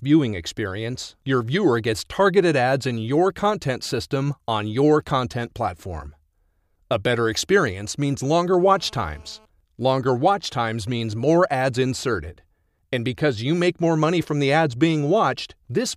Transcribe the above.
viewing experience, your viewer gets targeted ads in your content system on your content platform. A better experience means longer watch times. Longer watch times means more ads inserted. And because you make more money from the ads being watched, this